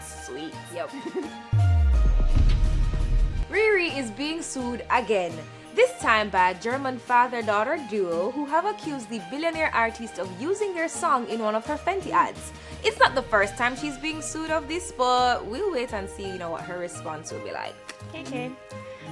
That's sweet. Yep. Riri is being sued again this time by a German father-daughter duo who have accused the billionaire artist of using their song in one of her Fenty ads. It's not the first time she's being sued of this, but we'll wait and see, you know, what her response will be like. Okay.